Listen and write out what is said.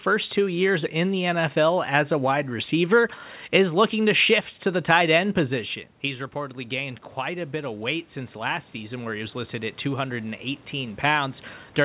first two years in the NFL as a wide receiver, is looking to shift to the tight end position. He's reportedly gained quite a bit of weight since last season, where he was listed at 218 pounds. During